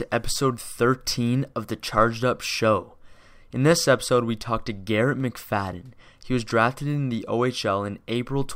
to episode 13 of the Charged Up Show. In this episode, we talked to Garrett McFadden. He was drafted in the OHL in April